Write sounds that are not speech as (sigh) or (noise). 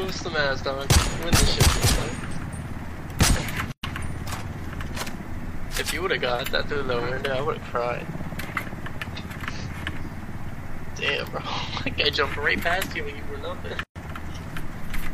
Boost the ass, dog. Win this shit. If you would have got that through the window, I would have cried. Damn, bro. (laughs) That guy jumped right past you when you were nothing.